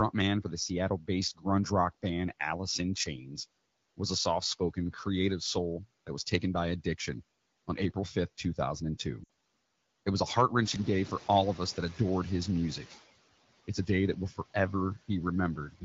frontman for the Seattle based grunge rock band Alice in Chains, was a soft spoken, creative soul that was taken by addiction on April 5th, 2002. It was a heart wrenching day for all of us that adored his music. It's a day that will forever be remembered